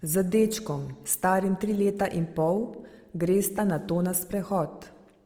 Z dečkom, starim tri leta in pol, gresta nato na sprehod.